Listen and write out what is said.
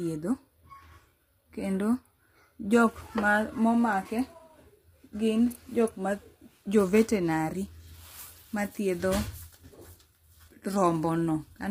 mithiedho. Kendo jok ma momake gin jok ma jo vetenary mathiedho rombono.